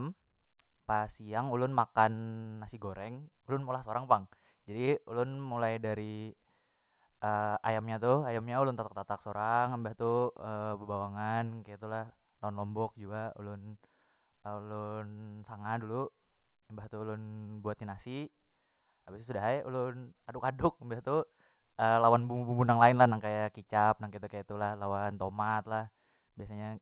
pas siang ulun makan nasi goreng ulun meulah sorang pang jadi ulun mulai dari ayam nya tu hayam ulun tatak- tatak sorang mbah tu bebawangan ketu lah lawan lombok jua ulun ulun sanga dulu mbah tu ulun buati nasi habis tu dah ai ulun aduk- aduk mbah tu lawan bumbu- bumbu nang lain nang kaya kicap nang ketu- ketu lah lawan tomat lah biasanya